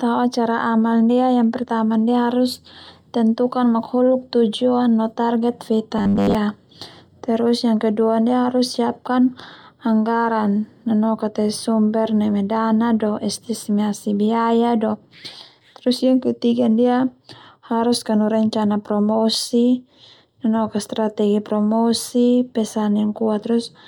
tao acara amal ndia pertama ndia harus tentukan makhluk tujuan no target feta ndia, terus yang kedua ndia harus siapkan anggaran nanoka te sumber neme dana do estimasi biaya do terus yang ke tiga ndia harus kanu rencana promosi nanoka strategi promosi pesan yang kuat terus